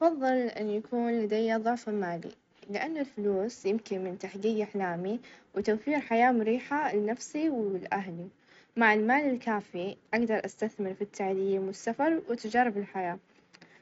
أفظل إن يكون لدي ظعف مالي؛ لأن الفلوس يمكن من تحقيق أحلامي ،وتوفير حياة مريحة لنفسي ، ولأهلي، مع المال الكافي أقدر استثمر في التعليم ،والسفر، وتجارب الحياة،